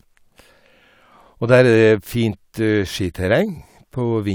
Og der er det fint skiterreng på